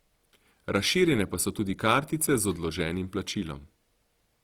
Razširjene pa so tudi kartice z odloženim plačilom.